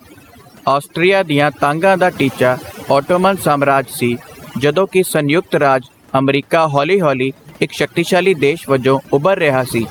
Austria ਦੀਆਂ ਤਾਂਘਾਂ ਦਾ ਟੀਚਾ ਉਟੋਮਨ ਸਾਮਰਾਜ ਸੀ ਜਦੋਂ ਕੀ ਸੰਯੁਕਤ ਰਾਜ ਅਮਰੀਕਾ ਹੌਲੀ ਹੌਲੀ ਇਕ ਸ਼ਕਤੀਸ਼ਾਲੀ ਦੇਸ਼ ਵਜੋਂ ਉਭਰ ਰਿਹਾ ਸੀ।